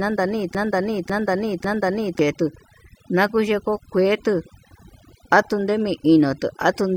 chetuu nakuu yeko kuetuu atuu nemi indoto atumi